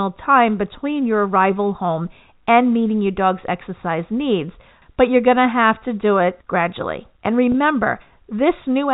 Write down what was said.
time between your arrival home and meeting your dog's exercise needs, but you're going to have to do it gradually. And remember, this new